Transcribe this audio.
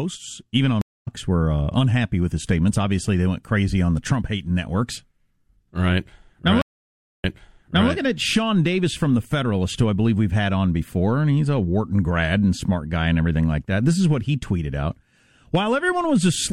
hosts, even on Fox, were uh, unhappy with his statements. Obviously, they went crazy on the Trump hating networks. Right. Now, right. I'm looking at Sean Davis from The Federalist, who I believe we've had on before, and he's a Wharton grad and smart guy and everything like that. This is what he tweeted out. While everyone was